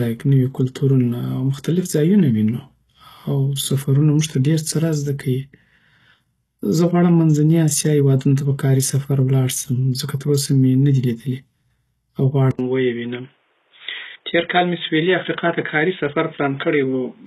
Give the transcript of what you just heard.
نوې کلتورونه، او مختلف ځایونه وینوی او سفرونه موږ ته ډیر څه رازده کوی زه غواړم منځنی اسیاهیوادونو ته په کاری سفر ولاړ سم ځکه تر اوسه می ندی لیدلی او غواړم ویی وینم تیره کال می سویلی افریقا ته کار سفر پلان کړی وو